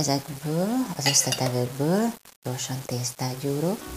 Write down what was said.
Ezekből, az összetevőkből gyorsan tésztát gyúrok.